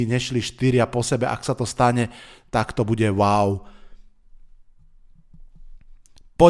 nešli štyria po sebe, ak sa to stane, tak to bude wow.